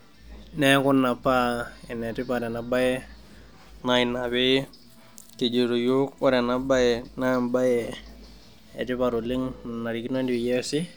neeku ina paa enetipat ena baye naa inaa pee kijito iyook ore ena bae naa embaye etipat oleng' narikino peyie easi